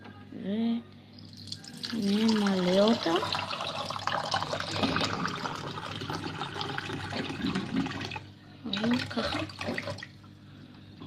ונמלא אותה. אוקיי, ככה.